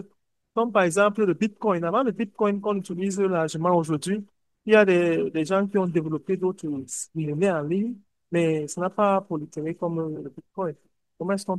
Comme par exemple le Bitcoin. Avant le Bitcoin qu'on utilise largement aujourd'hui, il y a des, des gens qui ont développé d'autres monnaies en ligne, mais ça n'a pas proliféré comme le Bitcoin. Comment est-ce qu'on